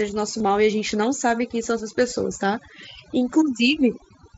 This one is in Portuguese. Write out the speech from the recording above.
o nosso mal e a gente não sabe quem são essas pessoas, tá? Inclusive,